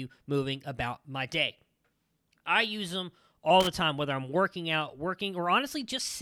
moving about my day. I use them all the time, whether I'm working out, working, or honestly just